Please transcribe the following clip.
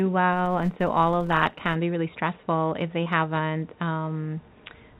well. And so all of that can be really stressful if they haven't. Um,